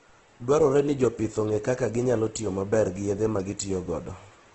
Dwarore ni jopith ong'e kaka ginyalo tiyo maber gi yedhe magitiyogodo.